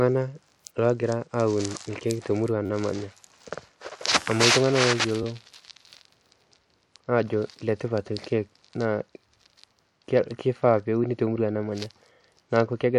logira aun ilkeek temurua namanya. Amu iltung'ana oyiolo aajo letipat ilkeek naa [ke] keifaa peuni temurua namanya. Neaku kegira